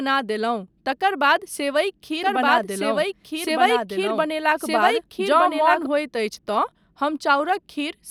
बना देलहुँ तकर बाद सेवइक खीर बना देलहुँ, सेवइक खीर बनेलाक बाद जँ मन होइत अछि तँ हम चाउरक खीर